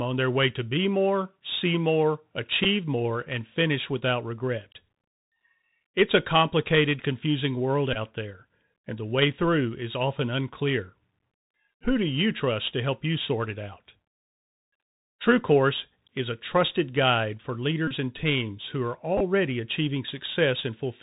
on their way to be more, see more, achieve more, and finish without regret. It's a complicated, confusing world out there, and the way through is often unclear. Who do you trust to help you sort it out? True Course is a trusted guide for leaders and teams who are already achieving success and